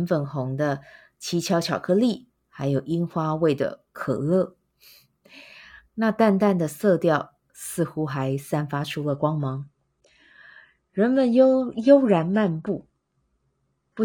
粉红的七巧巧克力，还有樱花味的可乐。那淡淡的色调似乎还散发出了光芒，人们悠悠然漫步，不